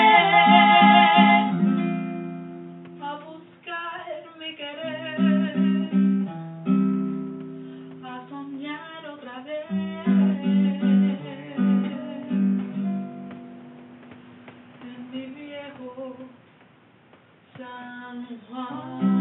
Someone.